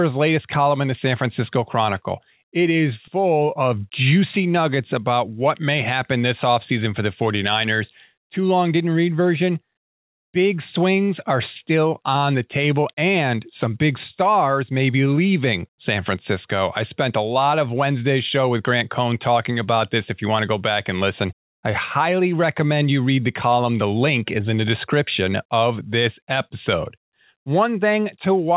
latest column in the San Francisco Chronicle. It is full of juicy nuggets about what may happen this offseason for the 49ers. Too long didn't read version. Big swings are still on the table, and some big stars may be leaving San Francisco. I spent a lot of Wednesday's show with Grant Cohn talking about this if you want to go back and listen. I highly recommend you read the column. The link is in the description of this episode. One thing to